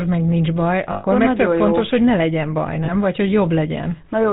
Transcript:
meg nincs baj, akkor, akkor meg több jó. fontos, hogy ne legyen baj, nem? Vagy hogy jobb legyen. Nagyon